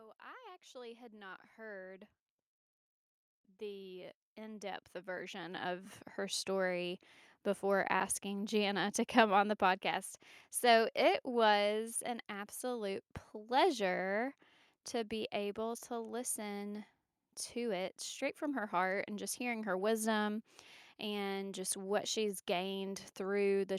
I actually had not heard the in depth version of her story before asking Janna to come on the podcast. So, it was an absolute pleasure to be able to listen to it straight from her heart and just hearing her wisdom and just what she's gained through the